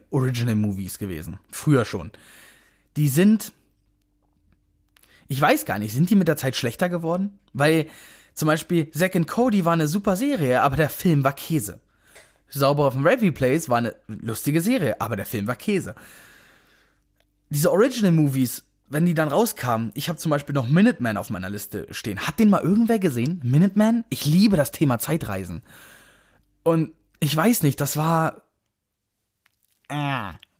Original Movies gewesen. Früher schon. Die sind, ich weiß gar nicht, sind die mit der Zeit schlechter geworden? Weil zum Beispiel Zack and Cody war eine super Serie, aber der Film war Käse. Sauber auf dem Review Place war eine lustige Serie, aber der Film war Käse. Diese Original Movies wenn die dann rauskamen, ich habe zum Beispiel noch Minuteman auf meiner Liste stehen. Hat den mal irgendwer gesehen? Minuteman? Ich liebe das Thema Zeitreisen. Und ich weiß nicht, das war. Äh,